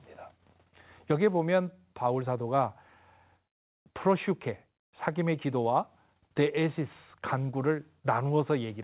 것입니다. 여기 보면 바울 사도가 프로슈케 사김의 기도와 데에시스 간구를 나누어서 얘기를